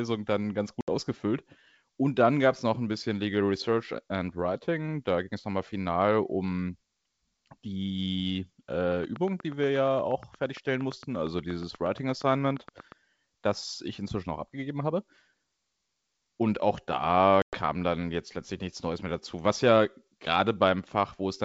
Vorlesung dann ganz gut ausgefüllt. Und dann gab es noch ein bisschen Legal Research and Writing. Da ging es nochmal final um die äh, Übung, die wir ja auch fertigstellen mussten, also dieses Writing Assignment, das ich inzwischen auch abgegeben habe. Und auch da kam dann jetzt letztlich nichts Neues mehr dazu. Was ja gerade beim Fach, wo es